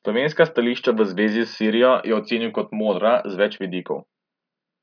Slovenska stališča v zvezi s Sirijo je ocenil kot modra z več vidikov.